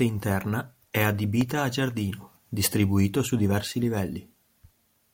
interna è adibita a giardino, distribuito su diversi livelli.